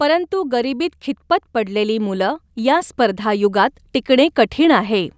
परंतु गरिबीत खितपत पडलेली मुल या स्पर्धा युगात टिकणे कठीण आहे.